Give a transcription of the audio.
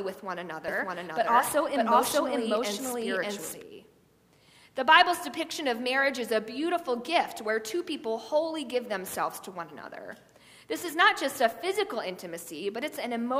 with one another, but also emotionally and spiritually. The Bible's depiction of marriage is a beautiful gift where two people wholly give themselves to one another. This is not just a physical intimacy, but it's an